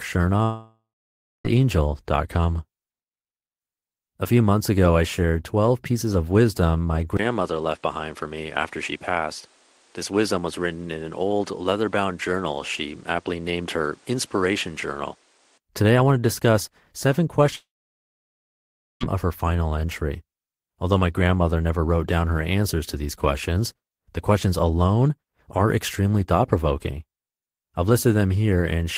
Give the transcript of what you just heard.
Chernoff marcandangel.com. A few months ago, I shared 12 pieces of wisdom my grandmother left behind for me after she passed. This wisdom was written in an old leather bound journal she aptly named her Inspiration Journal. Today, I want to discuss seven questions of her final entry. Although my grandmother never wrote down her answers to these questions, the questions alone are extremely thought provoking. I've listed them here and